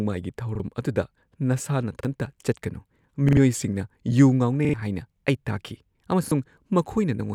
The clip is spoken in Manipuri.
ꯊꯧꯔꯝ ꯑꯗꯨꯗ ꯅꯁꯥ ꯅꯊꯟꯇ ꯆꯠꯀꯅꯨ꯫ ꯃꯤꯑꯣꯏꯁꯤꯡꯅ ꯌꯨ ꯉꯥꯎꯅꯩ ꯍꯥꯏꯅ ꯑꯩ ꯇꯥꯈꯤ ꯑꯃꯁꯨꯡ ꯃꯈꯣꯏꯅ ꯅꯉꯣꯟꯗ